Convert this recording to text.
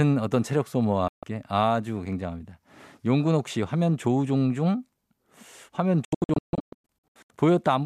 어떤 체력 소모와 함께 아주 굉장합니다. 용근옥 씨, 화면 조우종 중 화면 조우종 중? 보였다 안